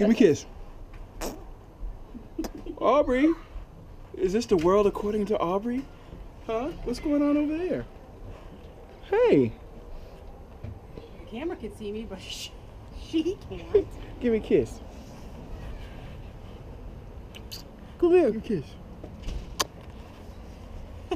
give me a kiss. Aubrey, is this the world according to Aubrey? Huh? What's going on over there? Hey. The camera can see me, but she, she can't. give me a kiss. Come here. Give me a